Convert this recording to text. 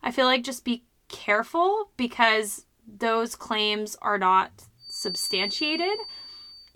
I feel like just be careful because those claims are not substantiated.